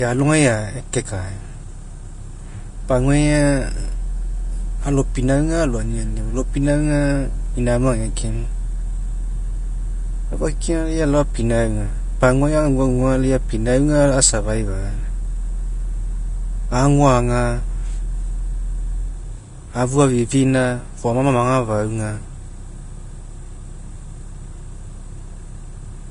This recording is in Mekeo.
ealogai kekae paguai aga alopinauga aloaniani afolopinauga aga inaemu agekimu. Aufakina lai alao apinauga, pagua aguaguga lai apinauga a'survive agu. Ago a'aga, afu afifina foama maga afauga,